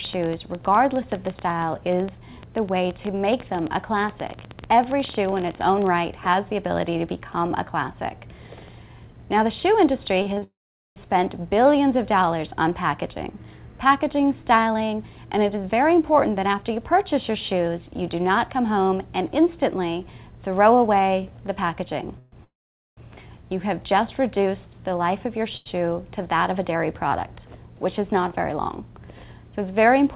shoes, regardless of the style, is the way to make them a classic. Every shoe in its own right has the ability to become a classic. Now the shoe industry has spent billions of dollars on packaging. Packaging, styling, and it is very important that after you purchase your shoes, you do not come home and instantly throw away the packaging. You have just reduced the life of your shoe to that of a dairy product, which is not very long. So it's very